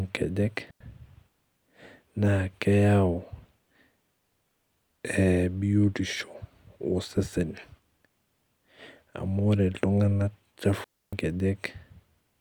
onkejek na keyau biotisho osesen amu ore ltunganak chafui nkejek